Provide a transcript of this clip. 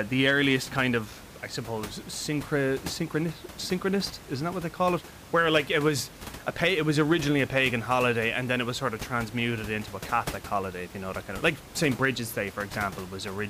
the earliest kind of I suppose synchro synchronist synchronist isn't that what they call it? Where like it was a it was originally a pagan holiday and then it was sort of transmuted into a Catholic holiday, if you know that kind of like St. Bridget's Day, for example, was